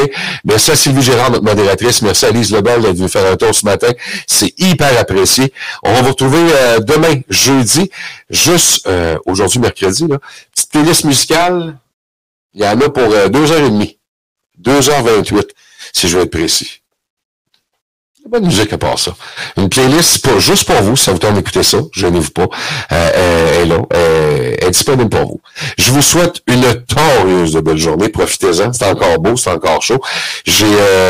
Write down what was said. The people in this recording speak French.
Merci à Sylvie Gérard, notre modératrice. Merci à Lise Lebel d'être venue faire un tour ce matin. C'est hyper apprécié. On va vous retrouver euh, demain, jeudi, juste euh, aujourd'hui, mercredi. Là. Petite playlist musicale. Il y en a pour euh, heures et demie. Deux 2h28, si je vais être précis de musique à part ça. Une playlist, c'est pas juste pour vous. Ça vous tente d'écouter ça, gênez-vous pas. Euh, elle est là. Elle est disponible pour vous. Je vous souhaite une torieuse de belle journée. Profitez-en. C'est encore beau, c'est encore chaud. J'ai euh,